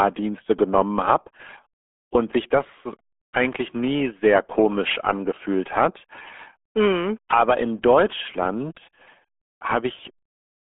Fahrdienste genommen habe und sich das eigentlich nie sehr komisch angefühlt hat. Mhm. Aber in Deutschland habe ich